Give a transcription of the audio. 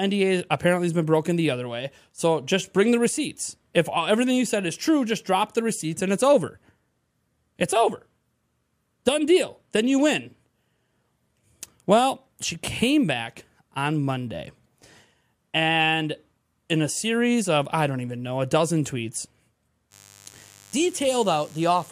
NDA apparently has been broken the other way. So just bring the receipts. If all, everything you said is true, just drop the receipts and it's over. It's over. Done deal. Then you win. Well, she came back on Monday and in a series of, I don't even know, a dozen tweets, detailed out the